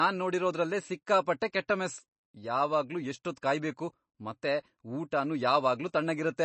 ನಾನ್ ನೋಡಿರೋದ್ರಲ್ಲೇ ಸಿಕ್ಕಾಪಟ್ಟೆ ಕೆಟ್ಟ ಮೆಸ್. ಯಾವಾಗ್ಲೂ ಎಷ್ಟೊತ್ತ್ ಕಾಯ್ಬೇಕು ಮತ್ತೆ ಊಟನೂ ಯಾವಾಗ್ಲೂ ತಣ್ಣಗಿರತ್ತೆ.